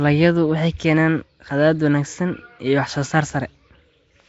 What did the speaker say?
dalagyadu waxay keenaan qadhaadh wanaagsan iyo waxsoosaar sare.